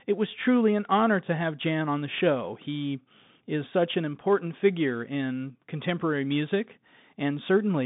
it was truly an honor to have Jan on the show. He is such an important figure in contemporary music and certainly